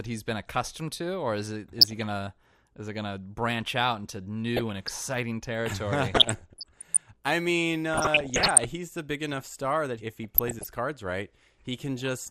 that he's been accustomed to, or is it is he going to is it going to branch out into new and exciting territory? I mean, uh, yeah, he's a big enough star that if he plays his cards right, he can just